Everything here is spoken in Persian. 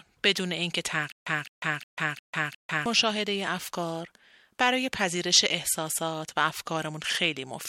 بدون اینکه تغییرشون مشاهده افکار برای پذیرش احساسات و افکارمون خیلی مفیده